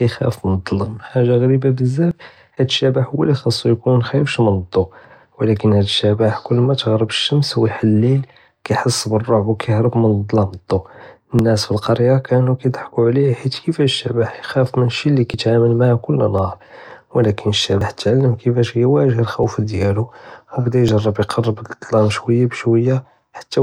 קיחאפ מן אלזלאם, חאגה גריבה בזאף חית אלשבח הוא לי יחסו יכון מוכתיףש מן אלדאו ולקין הד שבח כל מה תג'רב אלשמש והוא יח'ל אלליל קיחס בראב ויקיהרב מן אלזלאם ללדאו, אלנאס פאלקראיה קאנו קידחקו עלייה חית כיפאש קיחאפ מן שי לי ית'אמל מעאה כל נהאר, לקין אלשבח תעלם כיפאש קיואג'ה אלח'ו דיאלו, ובדה יגרב יקרב מעלזלאם שוייא שוייא כתא